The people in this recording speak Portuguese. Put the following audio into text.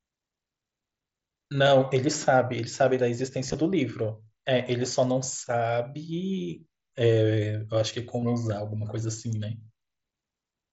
Não, ele sabe, ele sabe da existência do livro. É, ele só não sabe, é, eu acho que como usar alguma coisa assim, né?